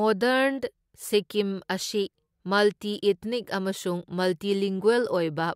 modern Sikkim ꯑꯁꯤ multi ethnic ꯑꯃꯁꯨꯡ multilingual ꯑꯣꯏꯕ